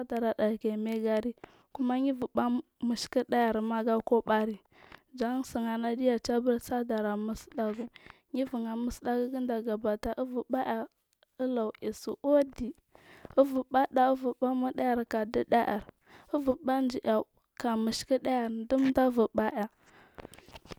sadaraɗa kemai agari kuma yub v ɓamiskirda ir maga kubori jan su ana ɗiyacibur saa dara musu ɗagu yibur hey musu ɗaggida gatabar ubu bar ar ɗilla isu udi ubur baa amada ar kaka ɗuɗa ar ubur ba agir ar ka mishkirda ar ɗu na dub baya.